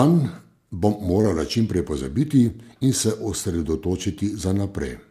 dan bom morala čim prej pozabiti in se osredotočiti za naprej.